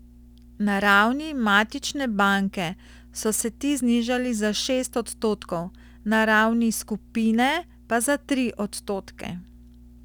Na ravni matične banke so se ti znižali za šest odstotkov, na ravni skupine pa za tri odstotke.